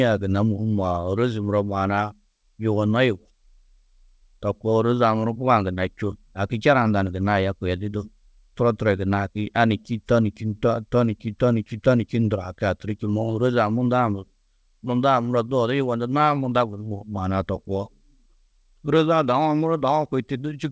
mîe-ã gunna mûhum ôrozi muro maana-ã yugonnó yugó. To koo, ôroze-ã muro bugã gunna čûo. Haki čera hundɑ͂ gunna aya kôi a di du turo, turoo gunna haki a ni čî, to ni čî, to to ni čî, to ni čî, to ni čî nduru haki haturú čî, môhum ôroze-ã munda-ã munum. Munda-ã muro du odu yugondunnãá munda gunú môhum maana-ã to koo. Ôroze-ã dahu-ã muro dahu-ã kôi to du čûkã,